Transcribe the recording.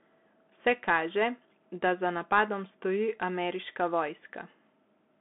Vse kaže, da za napadom stoji ameriška vojska.